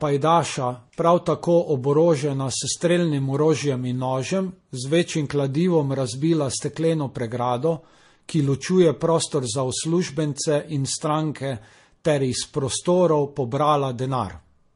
pajdaša, prav tako oborožena s strelnim orožjem in nožem, z večjim kladivom razbila stekleno pregrado, ki ločuje prostor za uslužbence in stranke, ter iz prostorov pobrala denar.